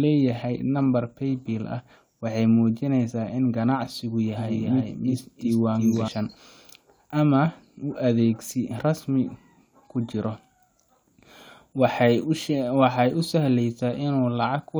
leeyahay nambar Paybill ah, waxay muujineysaa in ganacsigiisu yahay mid isdiiwaangashan ama uu adeegsi rasmi ah ku jiro. Waxay u sahleysaa inuu lacag ku